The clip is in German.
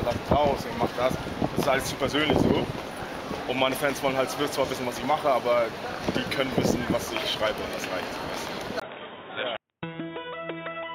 verlasse das Haus, ich mache das. Das ist alles zu persönlich so. Und meine Fans wollen halt zwar wissen, was ich mache, aber die können wissen, was ich schreibe und das reicht. Sehr ja. schön.